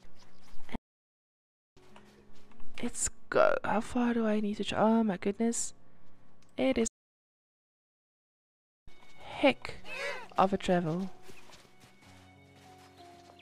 let's go. How far do I need to travel? Oh my goodness. It is heck of a travel.